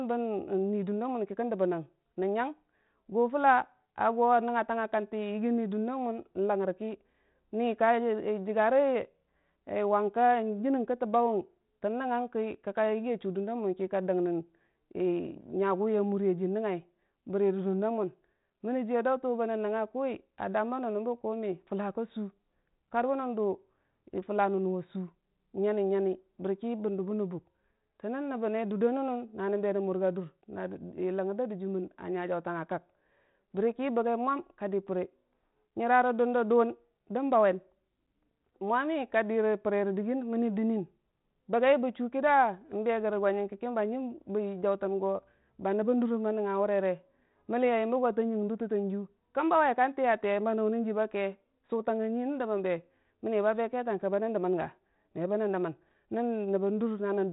bon nui dun da muni kikən dəmən nən non nyang gʊ fʊlla a go nən ngngatangnga kanta yəngi nui dun damun n'langngərki nii ka jəkgari wung ka jən nən kətə buu wung tə nəngngai ka dəknən nyaguwi amurajii nəng ngai bərirə dun da mun mənni jiiya dautən we lənən kəngnga kuwi a dane ba nən bə kuwu mimii fulla kasu karbon nən dʊ fulla non nʊ a su nyani nyani bərki bən dʊbon na buk ton nən nəbbə ne dunda nʊ nən na mən be mən murga dur na langngər da dədiim mon a nya dautangnga kul bərki bogai mwan ka dərpere nyira rə dun də dʊwun dən bau wen mwanii ka dəre pere ro dəgi mənni dənən nə gai bo chu ki daa bəgore go nyəng keki bənjombə jautən go bə nəbbən durəm a nəngngawarere monni a yombo go tə nyəng duntaa jiiyu kənbauwe kan tiiya tiiyai ba nən wune la ke su tang nga nyi ndəmən be, mənni ba be ketang kə bənən dəmən ga? me bənən dəmən nəni nəbbən dur na nən